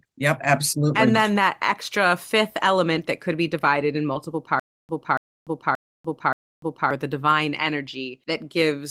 Yep, absolutely. And then that extra fifth element that could be divided in multiple parts or the divine energy that gives